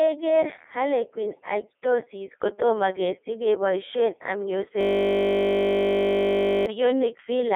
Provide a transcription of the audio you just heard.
keker harlequin ichthyosis kotomo kesich keboisie amniocentesis chorionic villus